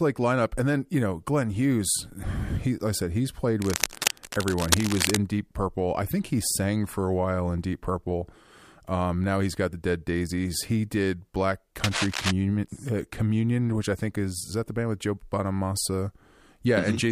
like lineup, and then you know Glenn Hughes. He, like I said, he's played with everyone. He was in Deep Purple. I think he sang for a while in Deep Purple. Um, now he's got the Dead Daisies. He did Black Country Communion, uh, Communion, which I think is is that the band with Joe Bonamassa, yeah, mm-hmm. and